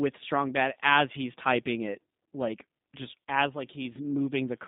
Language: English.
with Strong Bad as he's typing it, like just as like he's moving the